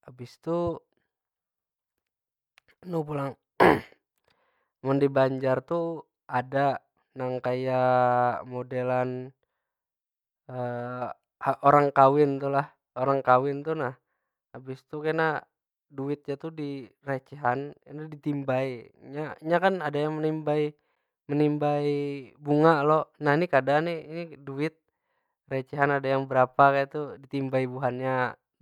Habis tu mun di banjar tu ada nang kaya modelan orang kawin tu lah. Orang kawin tu nah, habis tu kena duitnya tu recehan, kena ditimbai. Nya nya kan ada yang menimbai menimbai bunga lo? Nah ni kada ni, ni duit recehan ada yang berapa kaytu ditimbai buhannya. Nah